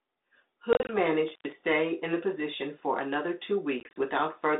Hood managed stay in the position for another two weeks without further